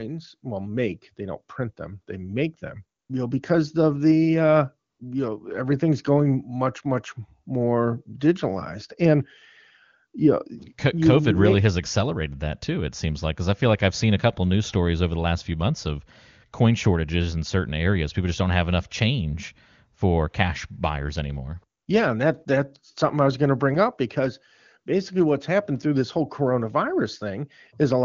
coins. Well, make they don't print them; they make them. You know, because of the uh, you know everything's going much much more digitalized and you know, C- covid you really has accelerated that too it seems like because i feel like i've seen a couple news stories over the last few months of coin shortages in certain areas people just don't have enough change for cash buyers anymore yeah and that that's something i was going to bring up because basically what's happened through this whole coronavirus thing is a